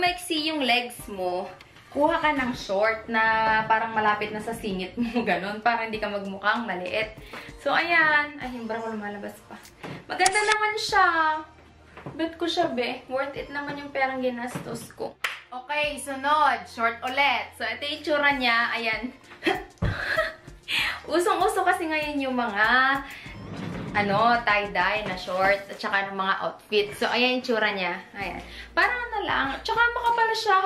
maiksi yung legs mo, kuha ka ng short na parang malapit na sa singit mo, ganun, para hindi ka magmukhang maliit. So, ayan. Ay, yung bra ko lumalabas pa. Maganda naman siya. Bet ko siya, be. Worth it naman yung perang ginastos ko. Okay, sunod. Short ulit. So, ito yung tsura niya. Ayan. Usong-uso kasi ngayon yung mga ano, tie-dye na shorts at saka ng mga outfit. So, ayan yung tsura niya. Ayan. Parang ano lang. Tsaka makapala siya